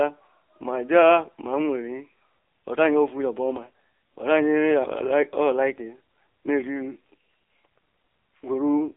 ma jiwa ma nweren oda enye ovuyoburuomu, oda enya oya aliki ne ri qweru